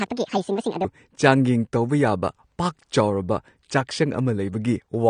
ꯊꯣꯡ-ꯊꯥꯛꯄꯒꯤ ꯍꯩꯁꯤꯡꯕꯁꯤꯡ ꯑꯗꯨ ꯆꯥꯡꯌꯦꯡ ꯇꯧꯕ ꯌꯥꯕ ꯄꯥꯛ-ꯆꯥꯎꯔꯕ ꯆꯥꯛꯁꯪ ꯑꯃ ꯂꯩꯕꯒꯤ